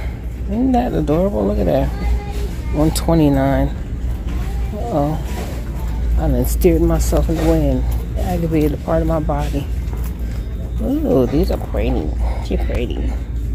Isn't that adorable? Look at that. 129 uh oh I done steered myself in the wind. That a part of my body. Ooh, these are pretty. She's pretty